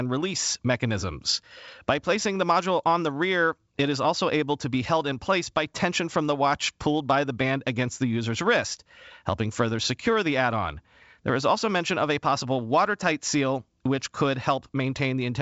release mechanisms. By placing the module on the rear, it is also able to be held in place by tension from the watch pulled by the band against the user's wrist, helping further secure the add on. There is also mention of a possible watertight seal, which could help maintain the